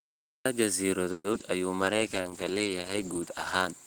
Immisa jasiiradood ayuu Maraykanku leeyahay guud ahaan?